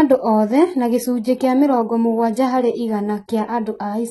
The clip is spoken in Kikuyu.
andũ othe na gĩcunjĩ kĩa mĩrongo mũgwanja harĩ igana kĩa andũ a